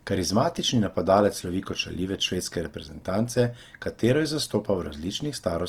Karizmatični napadalec slovi kot šaljivec švedske reprezenance, katero je zastopal v različnih starostnih